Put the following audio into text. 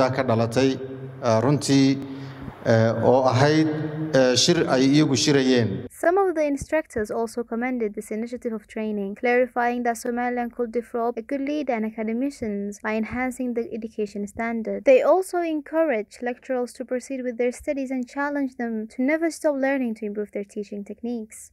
ka dhalatay uh, runtii Uh, uh, Some of the instructors also commended this initiative of training, clarifying that Somaliland could develop a good leader and academicians by enhancing the education standard. They also encouraged lecturers to proceed with their studies and challenge them to never stop learning to improve their teaching techniques.